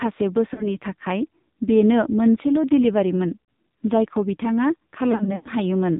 माखासे बोसोरनि थाखाय, बेनो मोनसेल' डेलीवारीमोन, जायखौ बिथाङा खालामनो हायोमोन।